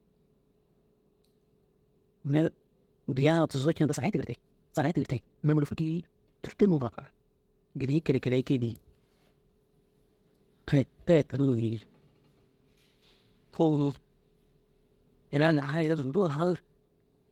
digiya na tuzoo cin duro saga tigirtire. Saga-i tigirtire yi mire mûlofur gii turta mura waa. Gini kerekere ke dîi ina hayira zundu hayi